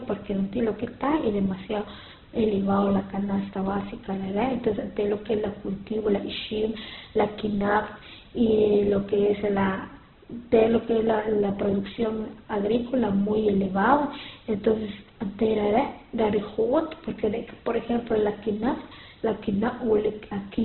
porque ro'ntii lo ke tah es demasiado elevado la canasta básica reh reh entonces onteera lo ke la cultivo la ixiim la kinaq' y lo ke es laa' onteera lo ke es la la producción agrícola muy elevado entonces onteera are' reh rijoot poque re'ka por ejemplo la kinaq' la kinaq' wula a